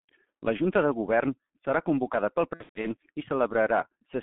La Junta de Govern serà convocada pel president i celebrarà